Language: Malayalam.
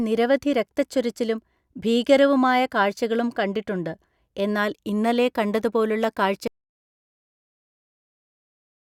നിരവധി രക്തച്ചൊരിച്ചിലും ഭീകരവുമായ കാഴ്ചകളും കണ്ടിട്ടുണ്ട്, എന്നാൽ ഇന്നലെ കണ്ടതുപോലുള്ള കാഴ്ചകൾ ഞാൻ